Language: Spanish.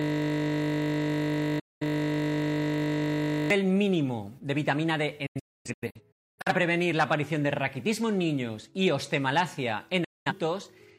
al nivel mínimo de vitamina D en sangre para prevenir la aparición de raquitismo en niños y osteomalacia en adultos